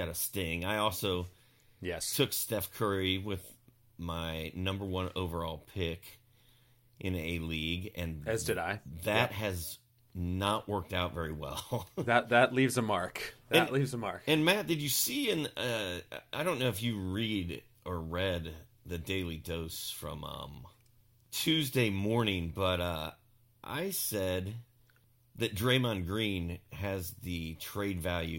got a sting. I also yes took Steph Curry with my number one overall pick in a league, and as did I. That yep. has not worked out very well. that that leaves a mark. That and, leaves a mark. And Matt, did you see in uh, I don't know if you read or read the Daily Dose from um, Tuesday morning, but uh, I said that Draymond Green has the trade value